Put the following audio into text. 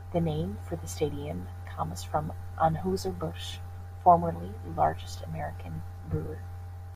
The name for the stadium comes from Anheuser-Busch, formerly the largest American brewer.